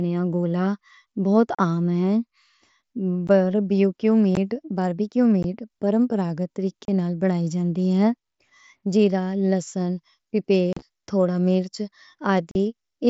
بنے ہوئے اوگالی بہت عام نیں۔ باربیکیو گوشت روایت دی ترکیب نال تیار کیتی جان دی اے۔ زیرہ، لہسن، مرچ، تھوڑی مرچ وغیرہ